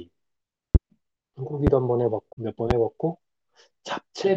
불고기도 한번 해봤고, 몇 번 해봤고, 잡채도